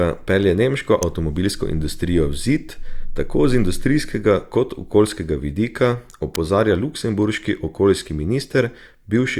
pelje nemško avtomobilsko industrijo v zid, tako z industrijskega kot okoljskega vidika, opozarja luksemburški okoljski minister, bivši